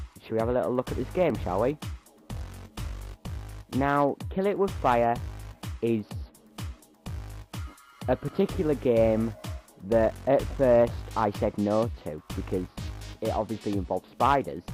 should we have a little look at this game, shall we? Now, Kill It With Fire is a particular game that at first I said no to because it obviously involved spiders,